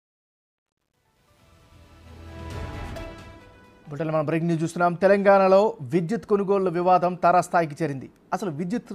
మనం break news చూస్తున్నాం తెలంగాణలో విద్యుత్ కొనుగోళ్ల వివాదం తారాస్థాయికి చేరింది అసలు విద్యుత్